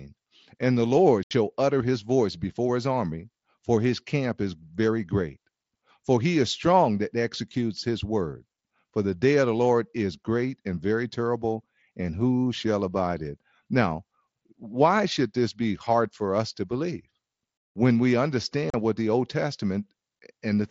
And the Lord shall utter his voice before his army, for his camp is very great. For he is strong that executes his word. For the day of the Lord is great and very terrible, and who shall abide it? Now, why should this be hard for us to believe when we understand what the Old Testament and the